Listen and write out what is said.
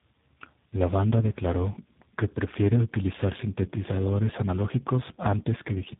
La banda declaró que prefieren utilizar sintetizadores analógicos antes que